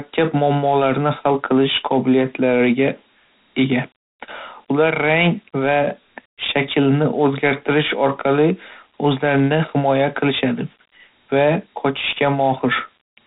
murakkab muammolarni hal qilish qobiliyatlariga ega. Ular rang va shaklni o‘zgartirish orqali o‘zlarini himoya qilishadi va qochishga mohir.